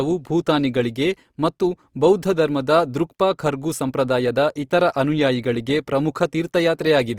ಭೂತಾನಿಗಳಿಗೆ ಮತ್ತು ಬೌದ್ಧಧರ್ಮದ ದ್ರುಕ್ಪಾ ಖರ್ಗು ಸಂಪ್ರದಾಯದ ಇತರ ಅನುಯಾಯಿಗಳಿಗೆ ಪ್ರಮುಖ ತೀರ್ಥಯಾತ್ರೆಯಾಗಿದೆ.